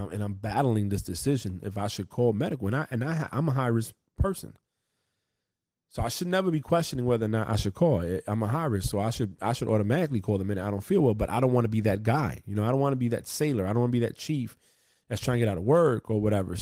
I'm, and I'm, battling this decision if I should call medical, and I and I I'm a high risk person, so I should never be questioning whether or not I should call. I'm a high risk, so I should I should automatically call the minute I don't feel well. But I don't want to be that guy, you know. I don't want to be that sailor. I don't want to be that chief that's trying to get out of work or whatever.